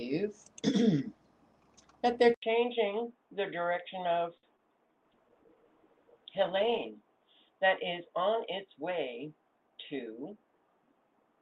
that they're changing the direction of Helene that is on its way to